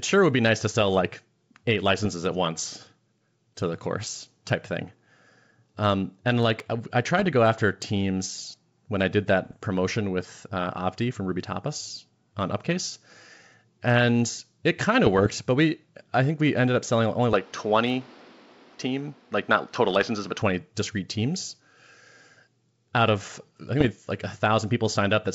sure would be nice to sell like eight licenses at once to the course type thing. Um, and like I, I, tried to go after teams when I did that promotion with uh, Avdi from Ruby Tapas on Upcase, and it kind of worked. But we, I think we ended up selling only like twenty team, like not total licenses, but twenty discrete teams. Out of I think like a thousand people signed up that